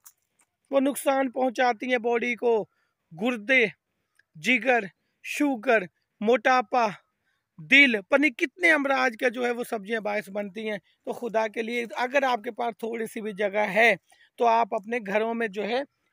वो नुकसान पहुंचाती हैं बॉडी को गुर्दे जिगर शुगर मोटापा दिल पनी कितने अमराज का जो है वो सब्जियां बायस बनती हैं तो खुदा के लिए अगर आपके पास थोड़ी सी भी जगह है तो आप अपने घरों में जो है